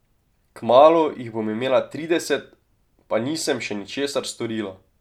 Kmalu jih bom imela trideset, pa nisem še ničesar storila.